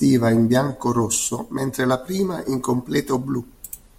in bianco rosso, mentre la prima in completo blu.